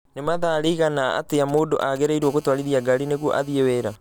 nĩ mathaa rĩigana atĩa mũndũ agĩrĩirũo gũtwarithia ngari nĩguo athiĩ wĩra